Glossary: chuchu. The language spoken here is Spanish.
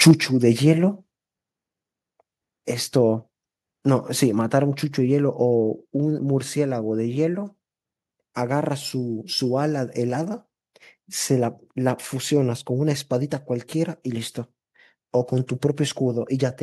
chuchu de hielo, esto, no, sí, matar a un chuchu de hielo o un murciélago de hielo, agarras su, su ala helada, se la, la fusionas con una espadita cualquiera y listo. o con tu propio escudo y ya